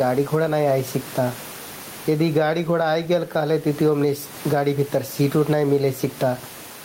गाडी घोडा नाइ आइ सिकता । यदि गाडि घोडा आइगेल कहलेतिति ओम्‍ने गाडिभित्तर सिट उट नाइ मिले सिकता ।